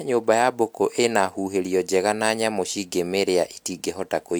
nyũmba ya mbũkũ ĩna huhĩrio njega na nyamũ cingĩmĩrĩa itingĩhota